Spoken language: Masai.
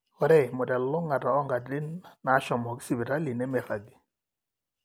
ore eimu telulungata oonkatitin naashomoki sipitali nemeiragi